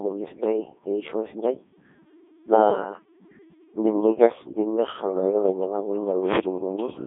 metubulu esidai, neisho esidai naa iindim nikes nimir amiraki lainyang'ak oinyang'u nkitung'uuni,